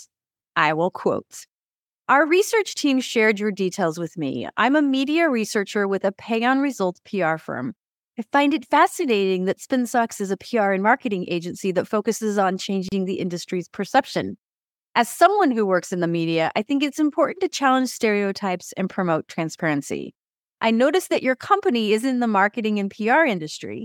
I will quote Our research team shared your details with me. I'm a media researcher with a pay on results PR firm. I find it fascinating that SpinSucks is a PR and marketing agency that focuses on changing the industry's perception. As someone who works in the media, I think it's important to challenge stereotypes and promote transparency. I noticed that your company is in the marketing and PR industry.